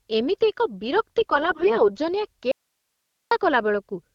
ଏମିତି ଏକ ବିରକ୍ତି କଲା ଭଳିଆ ଓଜନିଆ କଲା ବେଳକୁ